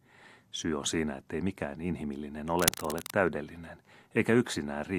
Syy on siinä, ettei mikään inhimillinen olento ole täydellinen, eikä yksinään